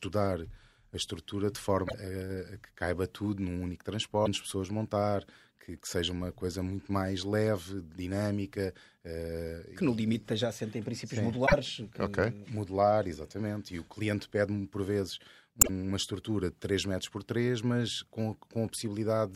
estudar a estrutura de forma eh, a que caiba tudo num único transporte, menos pessoas montar, que, que, seja uma coisa muito mais leve, dinâmica. Uh, que no limite já sentem princípios sim. modulares. Que... Modular, exatamente. E o cliente pede-me por vezes um, uma estrutura de 3 metros por 3, mas com, com a possibilidade